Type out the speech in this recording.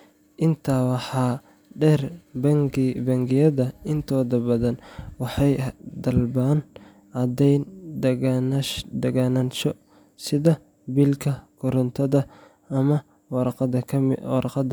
Intaa waxaa dheer, bangiyada intooda badan waxay dalbadaan caddeyn deganaansho sida biilka korontada ama warqad